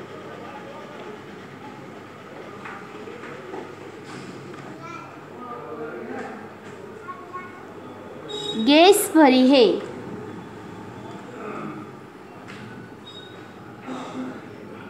gas भरी है